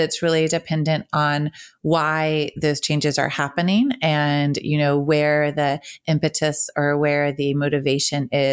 it's really dependent on why those changes are happening and, you know, where the impetus or where the motivation is